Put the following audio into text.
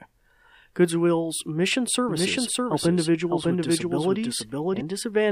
Goodwill's mission services help individuals with disabilities and disadvantages